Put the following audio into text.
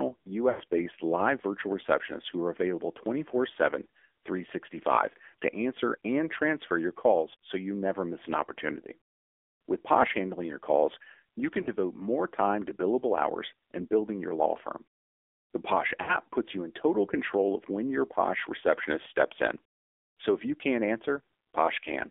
US based live virtual receptionists who are available 24 7, 365 to answer and transfer your calls so you never miss an opportunity. With Posh handling your calls, you can devote more time to billable hours and building your law firm. The Posh app puts you in total control of when your Posh receptionist steps in. So if you can't answer, Posh can.